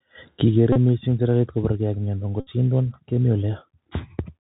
Kigeere missing serikalit koparge ak miondo ,ngoshindwan kiimii ole yaa